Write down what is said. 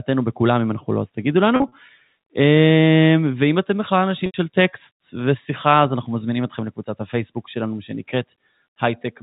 בכולם, אם אנחנו לא אז תגידו לנו. אה, ואם אתם בכלל אנשים של טקסט ושיחה, אז אנחנו מזמינים אתכם לקבוצת הפייסבוק שלנו שנקראת הייטק